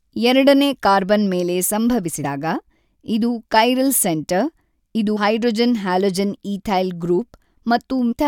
ಎರಡನೇ ಕಾರ್ಬನ್ ಮೇಲೆ ಸಂಭವಿಸಿದಾಗ ಇದು ಕೈರಲ್ ಸೆಂಟರ್ ಇದು ಹೈಡ್ರೋಜನ್ ಹ್ಯಾಲೊಜೆನ್ ಈಥೈಲ್ ಗ್ರೂಪ್ ಮತ್ತು ಮೀಥೈಲ್